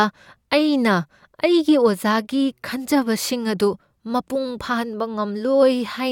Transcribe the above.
ꯑꯩꯅ ꯑꯩꯒꯤ ꯑꯣꯖꯥꯒꯤ ꯈꯟꯖꯕꯁꯤꯡ ꯑꯗꯨ ꯃꯄꯨꯡ ꯐꯥꯍꯟꯕ ꯉꯝꯂꯣꯏ ꯍꯥꯏꯅ